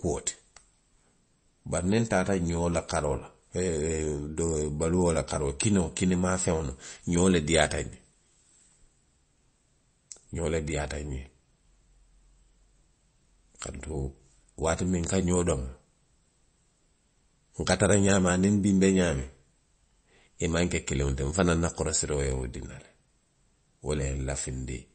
kuo ti. Bari niŋ ntaata ňoo la karoo la, ee,, baluola karoo la, kinoo, kinimaa feŋo, ňoo le diiyaata nňe. ňoo le diiyaata nňe. Kaatu waati miŋ nka ňoo domo. nka tara ňaamiŋ aniŋ bii nbe ňaamiŋ. i maŋ ke kiliŋo ti, nfanaŋ na korosiroo ye wo dii nna le, wo le ye nlafindi